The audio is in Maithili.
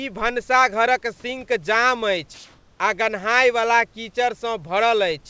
ई भनसाघर क सिंक जाम अछि आ गन्हायवला कीचड़सँ भरल अछि।